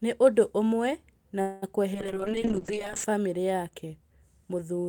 "Nĩ ũndũ ũmwe na kwehererwo nĩ nuthu ya bamĩrĩ yaku," mũthuri